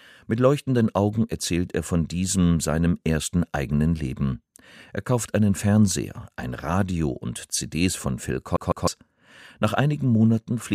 Mit leuchtenden Augen erzählt er von diesem seinem ersten eigenen Leben. Er kauft einen Fernseher, ein Radio und CDs von Phil Collins. Nach einigen Monaten fliegt